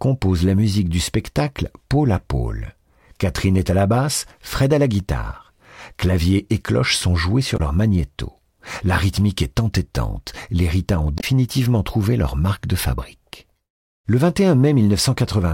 compose la musique du spectacle Pôle à Pôle. Catherine est à la basse, Fred à la guitare. Clavier et cloche sont joués sur leur magnéto. La rythmique est entêtante, les Rita ont définitivement trouvé leur marque de fabrique. Le 21 mai 1983,